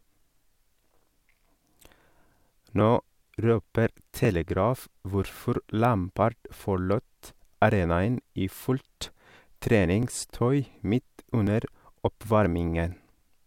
Nå røper Telegraph hvorfor Lampard forlot arenaen i fullt treningstøy midt under oppvarmingen.